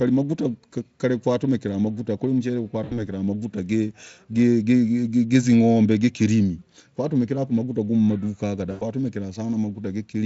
kalii magutaa kel kwatumikiraah magutaa kwiri mchel guu magutaa zezeze zaing'omb gwatumikirah saana magutaa ya madukaku dah gwatumikirah kiriiimm